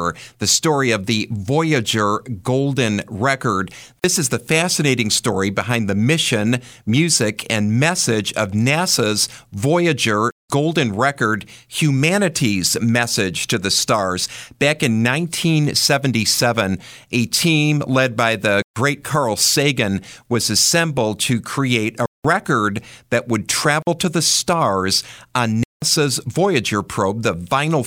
The Story of the Voyager Golden Record. This is the fascinating story behind the mission, music, and message of NASA's Voyager Golden Record Humanity's Message to the Stars. Back in 1977, a team led by the great Carl Sagan was assembled to create a record that would travel to the stars on NASA's Voyager probe, the vinyl